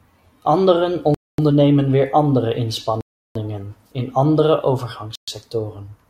Anderen ondernemen weer andere inspanningen in andere overgangssectoren.